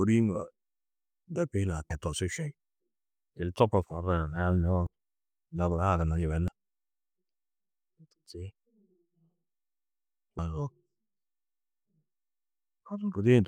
čôhuri-ĩ muro ndepi hunã tosú. Yunu to kor kohurdo yugonnãá noo, yina guda-ã gunna yibenar. mannu gudi-ĩ